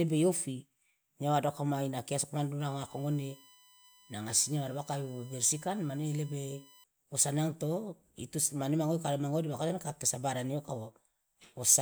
lebe iofi nyawa dokama inakia so komane duru nako ngone nanga sinyia marabaka ibersi kan mane lebe wo sanang to itu mane ngoe ka de ma ngoe kato sabarang oka osabar